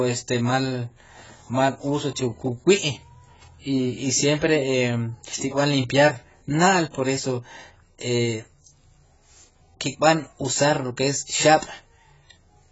chimal uso chu wukwi' i siempre e xtikb'an limpiar na'l por eso ki'kb'an usar lo ke es xaab'.